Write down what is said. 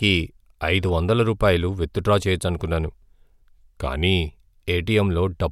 ఐదు వందల రూపాయలు విత్డ్రా చేయొచ్చనుకున్నాను, కానీ ఎటిఎంలో